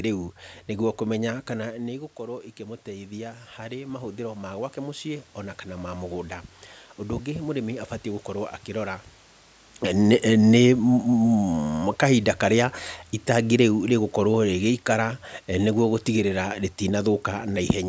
reu nĩguo kumenya kana nĩ igũkorwo ikĩmũteithia harĩ mahũthĩro ma gwake mũciĩ, ona kana ma mũgũnda. Ũndũ ũngĩ mũrĩmi abatiĩ gũkorwo akĩrora nĩ kahinda karĩa itangi reu rĩgũkorwo rĩgĩikara nĩguo gũtigĩrĩra rĩtinathũka na ihenya.